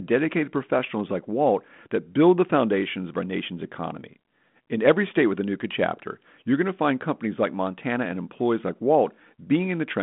dedicated professionals like Walt that build the foundations of our nation's economy. In every state with a NUCA chapter, you're going to find companies like Montana and employees like Walt being in the